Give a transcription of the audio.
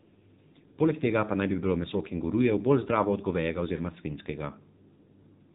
Poleg tega pa naj bi bilo meso kengurujev bolj zdravo od govejega oziroma svinjskega.